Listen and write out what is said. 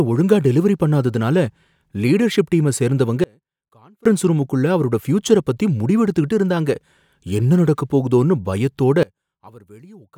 ஒழுங்கா டெலிவெரி பண்ணாததுனால லீடர்ஷிப் டீம சேர்ந்தவங்க கான்ஃபிரன்ஸ் ரூமுக்குள்ள அவரோட ஃபியூச்சரை பத்தி முடிவு எடுத்துகிட்டு இருந்தாங்க, என்ன நடக்கப்போகுதோனு பயத்தோட அவர் வெளிய